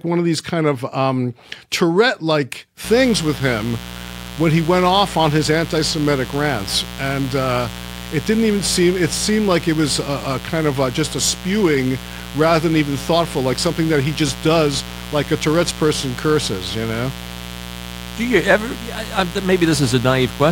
one of these kind of um, Tourette-like things with him when he went off on his anti-Semitic rants and. Uh, it didn't even seem. It seemed like it was a, a kind of a, just a spewing rather than even thoughtful, like something that he just does, like a Tourette's person curses. You know. Do you ever? I, I, maybe this is a naive